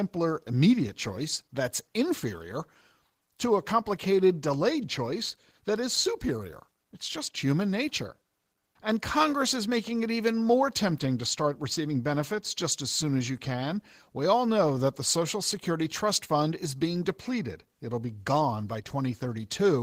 simpler, immediate choice that's inferior to a complicated, delayed choice that is superior. It's just human nature. And Congress is making it even more tempting to start receiving benefits just as soon as you can. We all know that the Social Security Trust Fund is being depleted. It'll be gone by 2032.